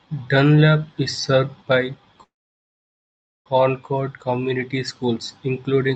Dunlap is served by Concord Community Schools, including